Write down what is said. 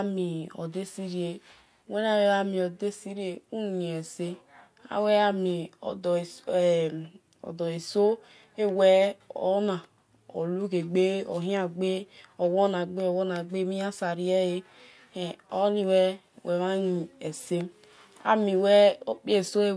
mi ode-si rie wel na hol nuwel mio desi rie uyin ese awel amio odo eso emi ona olughe ghe oktan gbe oluo nagbe oluo nagbe niyan sa riele oni so